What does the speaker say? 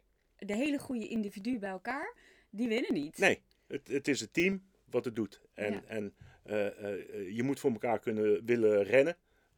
de hele goede individu bij elkaar, die winnen niet. Nee, het, het is het team wat het doet. En, en eh, eh, je moet voor elkaar kunnen willen rennen.